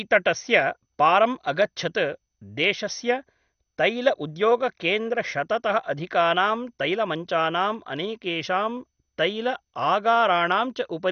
पारम् अगच्छत् देशस्य तैलउद्योगकेन्द्र शततः अधिकानां तैलमञ्चानाम् अनेकेषां तैलआगाराणां च उपरि